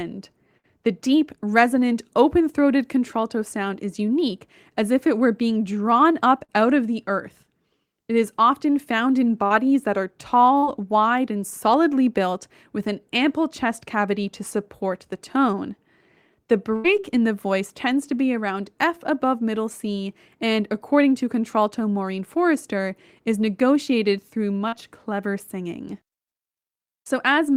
end. The deep, resonant, open throated contralto sound is unique, as if it were being drawn up out of the earth. It is often found in bodies that are tall, wide, and solidly built, with an ample chest cavity to support the tone. The break in the voice tends to be around F above middle C, and according to contralto Maureen Forrester, is negotiated through much clever singing. So, as